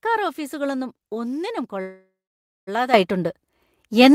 ഓഫീസുകളൊന്നും ഒന്നിനും കൊള്ളാതായിട്ടുണ്ട്; എന്നാണ് ഇനി ഇതിനൊക്കെ ഒരു മാറ്റം